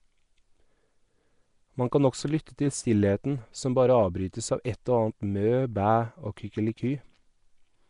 Man kan også lytte til stillheten , som bare avbrytes av ett og annet mø, bæ og kykeliky.